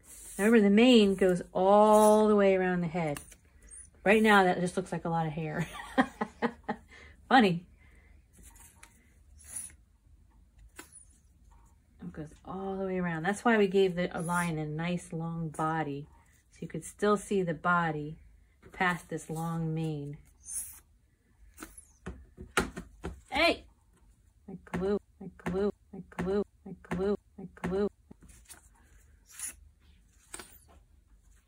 Remember, the mane goes all the way around the head. Right now, that just looks like a lot of hair. Funny. It goes all the way around. That's why we gave the lion a nice long body. So you could still see the body past this long mane. Hey! My glue